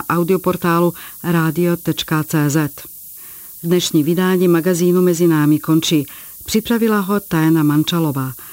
audioportálu radio.cz. Dnešní vydání magazínu Mezi námi končí. Připravila ho Tajana Mančalová.